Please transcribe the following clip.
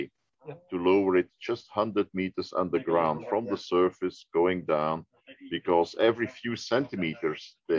to lower it just 100 meters underground from the surface going down because every few centimeters